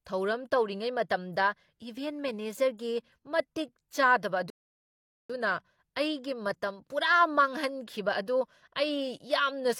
ꯊꯧꯔꯝ ꯇꯧꯔꯤꯉꯩ ꯃꯇꯝꯗ ꯏꯚꯦꯟꯠ ꯃꯦꯅꯦꯖꯔꯒꯤ ꯃꯇꯤꯛ ꯆꯥꯗꯕ ꯑꯗꯨꯅ ꯑꯩꯒꯤ ꯃꯇꯝ ꯄꯨꯔꯥ ꯃꯥꯡꯍꯟꯈꯤꯕ ꯑꯗꯨ ꯑꯩ ꯌꯥꯝꯅ